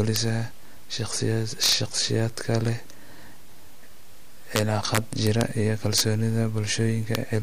hawlgelisaa shakhsiyaadka leh cilaaqaad jira iyo kalsoonida bulshooyinka ay